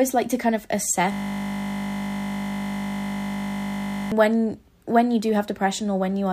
like to kind of assess when when you do have depression or when you are